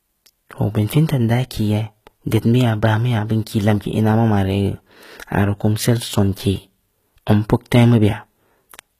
ben fintan daah kii yaah, ded mu ya, baah mu yaa, beun kii lamke ina mu ma rii yi geu, aah rii kumsel sonke zong puktemu beya,